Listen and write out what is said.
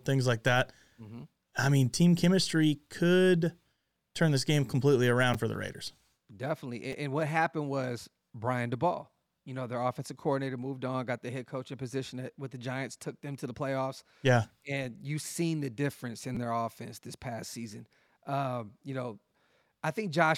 things like that. Mm-hmm. I mean, team chemistry could turn this game completely around for the Raiders. Definitely. And what happened was Brian Daboll, you know, their offensive coordinator moved on, got the head coaching position with the Giants, took them to the playoffs. Yeah. And you've seen the difference in their offense this past season. Um, you know, I think Josh